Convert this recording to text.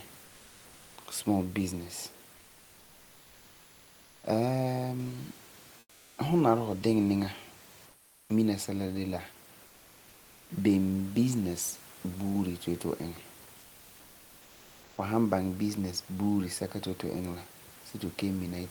small business fu nari fu diŋɛ niŋa mina sɛla de la business sɛka ti du yeti fu iŋɛ. See ti fu kelum mina